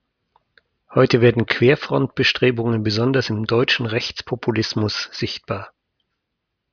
Heute werden Querfront-Bestrebungen besonders im deutschen Rechtspopulismus sichtbar.